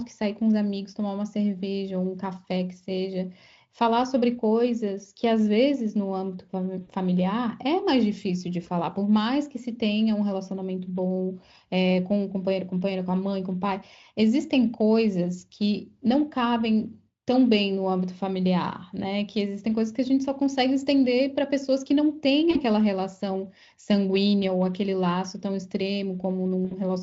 do que sair com os amigos, tomar uma cerveja ou um café que seja falar sobre coisas que às vezes no âmbito fami- familiar é mais difícil de falar, por mais que se tenha um relacionamento bom é, com o companheiro, companheira, com a mãe, com o pai, existem coisas que não cabem tão bem no âmbito familiar, né? Que existem coisas que a gente só consegue estender para pessoas que não têm aquela relação sanguínea ou aquele laço tão extremo como num